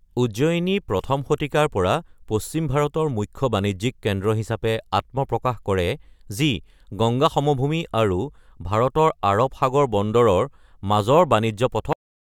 উজ্জয়িনী প্ৰথম শতিকাৰ পৰা পশ্চিম ভাৰতৰ মুখ্য বাণিজ্যিক কেন্দ্ৰ হিচাপে আত্মপ্ৰকাশ কৰে, যি গঙ্গা সমভূমি আৰু ভাৰতৰ আৰৱ সাগৰ বন্দৰৰ মাজৰ বাণিজ্য পথত